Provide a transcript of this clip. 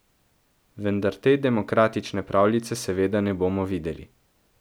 Vendar te demokratične pravljice seveda ne bomo videli.